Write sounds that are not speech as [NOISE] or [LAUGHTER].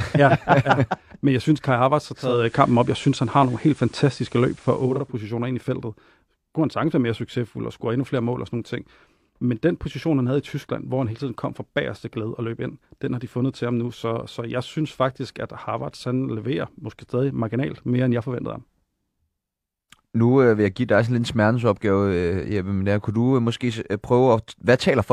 [LAUGHS] ja, ja, men jeg synes, Kai Havertz har taget øh, kampen op. Jeg synes, han har nogle helt fantastiske løb for 8 positioner ind i feltet. Kunne han sagtens være mere succesfuld og score endnu flere mål og sådan nogle ting. Men den position, han havde i Tyskland, hvor han hele tiden kom fra bagerste glæde og løb ind, den har de fundet til ham nu. Så, så jeg synes faktisk, at Harvard leverer måske stadig marginalt mere, end jeg forventede ham. Nu øh, vil jeg give dig sådan en smertensopgave, øh, Jeppe, men der kunne du øh, måske øh, prøve at... Hvad taler for,